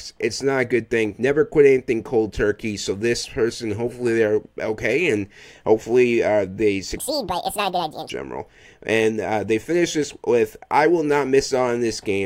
It's not a good thing. Never quit anything cold turkey. So this person, hopefully they're okay and hopefully uh, they succeed, but it's not a good idea in general. And uh, they finish this with, I will not miss out on this game